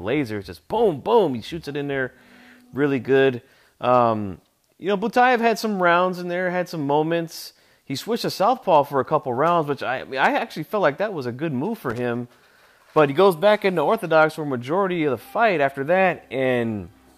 laser. It's just boom, boom. He shoots it in there really good. Um, you know, Butaev had some rounds in there, had some moments he switched to southpaw for a couple rounds, which I, I, mean, I actually felt like that was a good move for him. But he goes back into orthodox for a majority of the fight after that, and